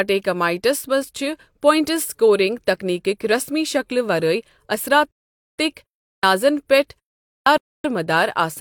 Kumites منٛز چھ points scoring تکنیکٕکۍ رسمی شکلہِ ورٲے اثراتٕک نتازَن پٮ۪ٹھ دارمدار آسان۔